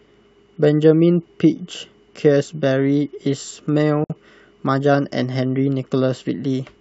Benjamin Peach Keasberry Ismail Marjan and Henry Nicholas Ridley